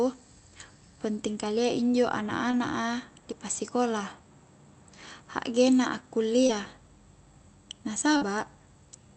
penting kalia injo anak-anak a di pasikola, hakgenna akullia na saba'